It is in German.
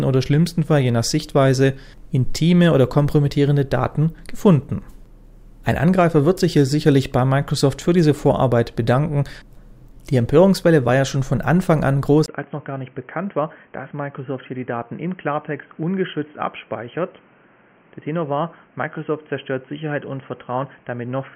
oder schlimmsten Fall, je nach Sichtweise, intime oder kompromittierende Daten gefunden. Ein Angreifer wird sich hier sicherlich bei Microsoft für diese Vorarbeit bedanken. Die Empörungswelle war ja schon von Anfang an groß, als noch gar nicht bekannt war, dass Microsoft hier die Daten im Klartext ungeschützt abspeichert. Der Tenor war, Microsoft zerstört Sicherheit und Vertrauen damit noch viel